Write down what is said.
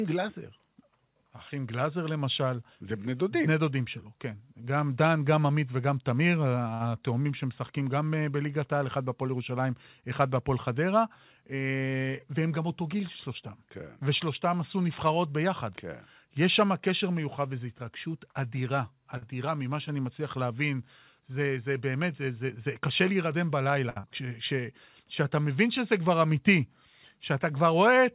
גלאזר. האחים גלאזר למשל. זה בני דודים. בני דודים שלו, כן. גם דן, גם עמית וגם תמיר, התאומים שמשחקים גם אה, בליגת העל, אחד בהפועל ירושלים, אחד בהפועל חדרה, אה, והם גם אותו גיל, שלושתם. כן. ושלושתם עשו נבחרות ביחד. כן. יש שם קשר מיוחד וזו התרגשות אדירה, אדירה ממה שאני מצליח להבין. זה, זה באמת, זה, זה, זה קשה להירדם בלילה. כשאתה מבין שזה כבר אמיתי, שאתה כבר רואה את